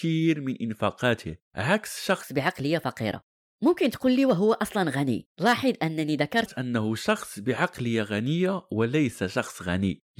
بكثير من إنفاقاته عكس شخص بعقلية فقيرة ممكن تقول لي وهو أصلا غني لاحظ أنني ذكرت أنه شخص بعقلية غنية وليس شخص غني